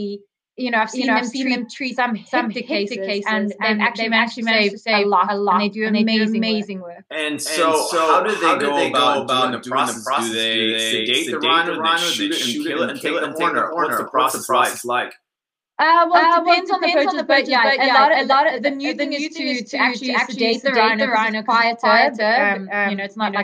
you know, I've seen them treat some hectic cases, and they've actually managed to save a lot, and they do amazing work. And so, how do they go about doing the process? Do they sedate the rhino, they shoot it and kill it, and take the horn, or what's the process like? Uh, well, it depends on the purchase, but yeah, a lot of the, the new thing is to to actually sedate the rhino because it's quieter. But, um, you know,